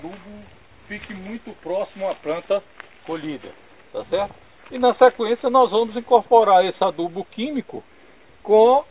adubo fique muito próximo à planta colhida, tá certo? E na sequência nós vamos incorporar esse adubo químico com